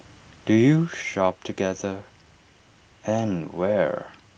do you shop together and where